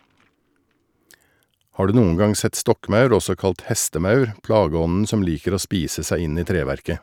Har du noen gang sett stokkmaur, også kalt hestemaur, plageånden som liker å spise seg inn i treverket?